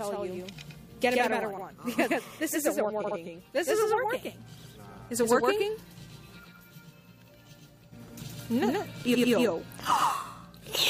to tell you. Get a better one. Because uh ah. -huh. this isn't working. This isn't working. Is it working? No. Yo.